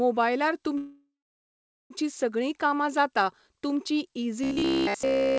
मोबायलार तुमची सगळीं कामां जाता, तुमची इजिली मॅसेजूय